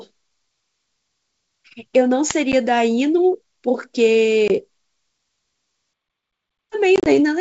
Eu não seria da Hino, porque também o da Hino é